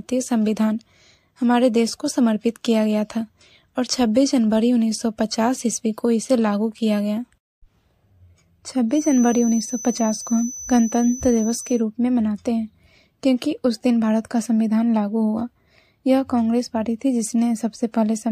संविधान हमारे देश को समर्पित किया गया था और 26 जनवरी 1950 ईस्वी को इसे लागू किया गया 26 जनवरी 1950 को हम गणतंत्र दिवस के रूप में मनाते हैं क्योंकि उस दिन भारत का संविधान लागू हुआ यह कांग्रेस पार्टी थी जिसने सबसे पहले